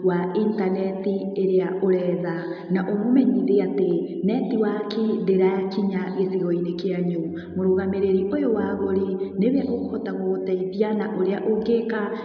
wa intaneti ĩrĩa ũretha na ũmũmenyithie atĩ network ndĩrakinya gĩgigo-inĩ kĩanyu, mũrũgamĩrĩri ũyũ wa agũri nĩwe ũkũhota gũgũteithia na ũrĩa ũngĩka